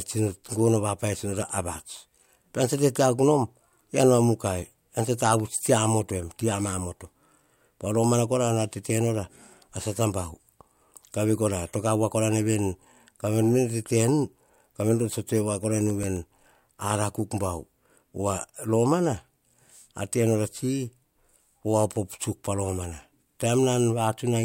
sino gogono vapaese nora vats ete akuk nom ean va mukai, motoem, ti amamoto em. Pa romana kora nara tete nora, a sata bau. Kavei koro to kav voa kora ne veni. Ka ven me nene tenu, ka ven kora nene tsotsoe voa ko rai nuveni, ara kuk bau, pova romana, nara tenora tsi, po opop tsuk pa romana. Taim non vatsun a